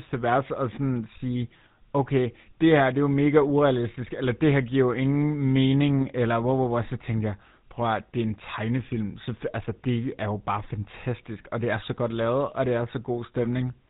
til værs og sådan sige, okay, det her det er jo mega urealistisk, eller det her giver jo ingen mening, eller hvor, hvor, hvor, så tænkte jeg, prøv at det er en tegnefilm, så, altså det er jo bare fantastisk, og det er så godt lavet, og det er så god stemning.